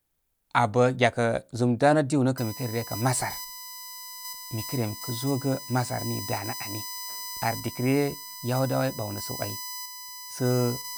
abə gyakə zum dwarnə diw nə kə mi kə re rekə masar. Mi kə re mi kə zógə masar nii danə ani, ar dikə ryə yawudawai i ɓawnə sə wai. Sə